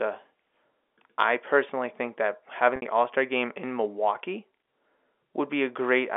I personally think that having the All Star game in Milwaukee would be a great